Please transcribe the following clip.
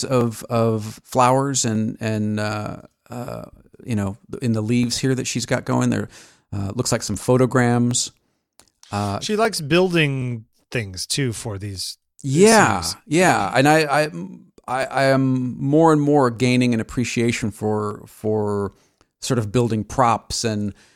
of of flowers and and uh, uh, you know in the leaves here that she's got going there uh, looks like some photograms. Uh, she likes building things too for these. these yeah, things. yeah, and I, I I I am more and more gaining an appreciation for for sort of building props and